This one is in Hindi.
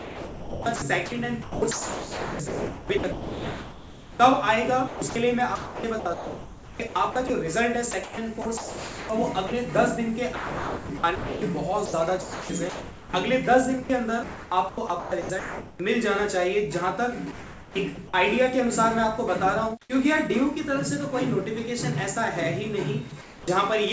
हैं उनका सेकेंड एंड फोर्थ सेमेस्टर का रिजल्ट अभी तक नहीं आया कब आएगा उसके लिए मैं आपको ये बता दूं कि आपका जो रिजल्ट है सेकेंड एंड फोर्थ सेमेस्टर का वो अगले दस दिन के अंदर आने के बहुत ज़्यादा चांसेस हैं अगले दस दिन के अंदर आपको आपका रिजल्ट मिल जाना चाहिए जहाँ तक एक आइडिया के अनुसार मैं आपको बता रहा हूँ क्योंकि यार ड्यू की तरफ से तो कोई नोटिफिकेशन ऐसा है ही नहीं जहां पर ये